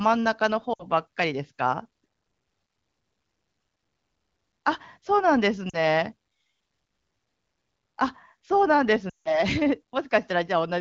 真ん中の方ばっかりですかあ、そうなんですね。あ、そうなんですもしかしたら、じゃあ同